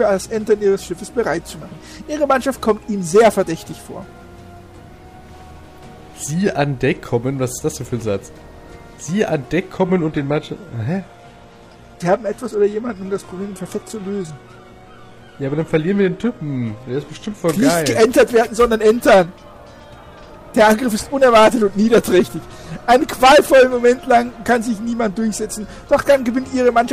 das Entern ihres Schiffes bereit zu machen. Ihre Mannschaft kommt ihm sehr verdächtig vor. Sie an Deck kommen? Was ist das denn für ein Satz? Sie an Deck kommen und den Matsch... Hä? Die haben etwas oder jemanden, um das Problem perfekt zu lösen. Ja, aber dann verlieren wir den Typen. Der ist bestimmt voll Nicht geil. Nicht geentert werden, sondern entern. Der Angriff ist unerwartet und niederträchtig. Einen qualvollen Moment lang kann sich niemand durchsetzen. Doch dann gewinnt ihre Mannschaft